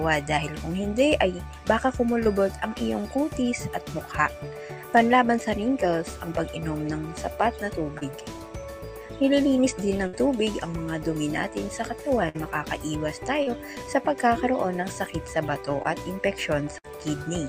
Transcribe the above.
dahil kung hindi ay baka kumulubot ang iyong kutis at mukha. Panlaban sa wrinkles ang pag-inom ng sapat na tubig. Nililinis din ng tubig ang mga dumi natin sa katawan makakaiwas tayo sa pagkakaroon ng sakit sa bato at impeksyon sa kidney.